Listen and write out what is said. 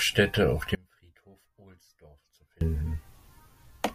Grabstätte auf dem finden.